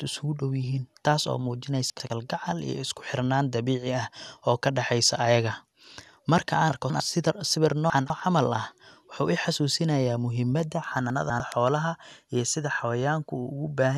isku dhow yihiin, taas oo muujinaysa kalgacal iyo isku xirnaan dabiici ah oo ka dhexaysa ayaga . Marka aan arko sawir noocan camal ah, waxuu i xusuusinayaa muhiimadda xanaanada xoolaha iyo sida xawayanku ugu baahan